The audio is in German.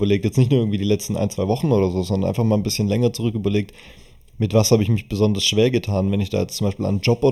überlegt, jetzt nicht nur irgendwie die letzten ein, zwei Wochen oder so, sondern einfach mal ein bisschen länger zurück überlegt, mit was habe ich mich besonders schwer getan. Wenn ich da jetzt zum Beispiel an einen Job oder